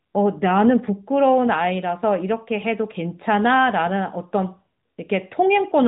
어, 나는 부끄러운 아이라서 이렇게 해도 괜찮아? 라는 어떤 이렇게 통행권을